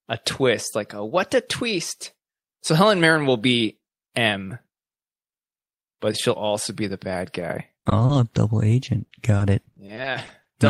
a twist, like a what a twist. So Helen Mirren will be M, but she'll also be the bad guy. Oh, double agent. Got it. Yeah. Double